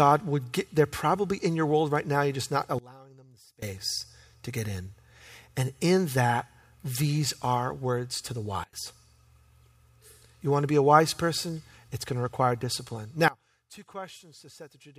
God would get, they're probably in your world right now, you're just not allowing them the space to get in. And in that, these are words to the wise. You want to be a wise person? It's going to require discipline. Now, two questions to set the